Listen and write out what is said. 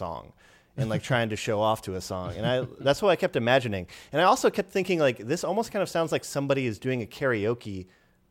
song and like trying to show off to a song. And I that's what I kept imagining. And I also kept thinking like this almost kind of sounds like somebody is doing a karaoke